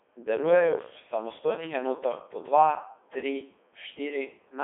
Delujejo v samostojnih enotah po dva, tri, štiri,